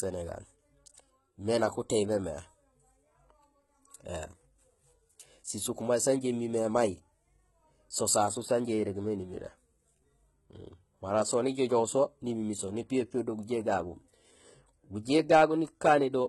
Sénégal, mé nak utééy mémé, éém. Sisuk may sanjé umimé may, so sasu san injé irégmé nimiré; mara so nijojoow so nimimiir so nipiyo piyo do gujéék gagu. Gujéék gagu nikané do